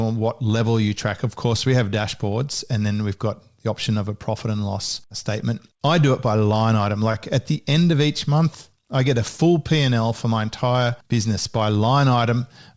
on what level you track. Of course, we have dashboards and then we've got the option of a profit and loss statement. I do it by line item. Like at the end of each month, I get a full P&L for my entire business by line item